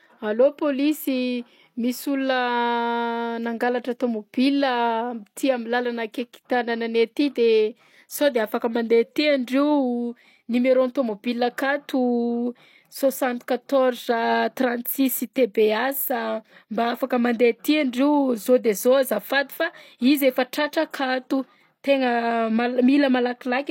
Allo polisy? Misy olona nangalatra tômôbila am'ty am'làlana akaiky tanànanay aty de sao de afaka mandeha aty andrio? Numeron'ny tômôbila akato soixante quatorze trente six TBH. Mba afaka mandeha aty andrio zao de zao azafady fa izy efa tratra akato? Tegna mal- mila malakilaky